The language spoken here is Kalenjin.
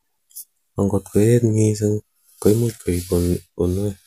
angot koyeet missing, koimuch koib uinwek